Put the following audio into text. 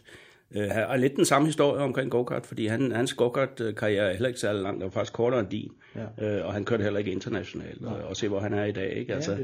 øh, har lidt den samme historie omkring go-kart, fordi han, hans go-kart-karriere er heller ikke særlig lang, den var faktisk kortere end din, ja. øh, og han kørte heller ikke internationalt, og, og se hvor han er i dag. Ikke? Altså, ja, det